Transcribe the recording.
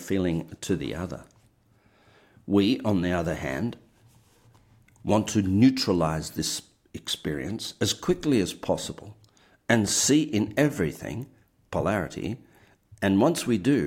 feeling to the other. We, on the other hand, want to neutralize this experience as quickly as possible and see in everything polarity and once we do,